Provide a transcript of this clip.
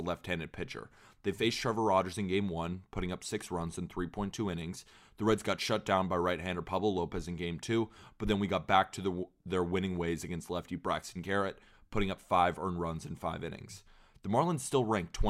left handed pitcher. They faced Trevor Rogers in game one, putting up six runs in 3.2 innings. The Reds got shut down by right hander Pablo Lopez in game two, but then we got back to the, their winning ways against lefty Braxton Garrett, putting up five earned runs in five innings. The Marlins still rank